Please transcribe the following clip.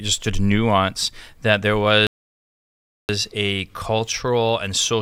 just to nuance that there was a cultural and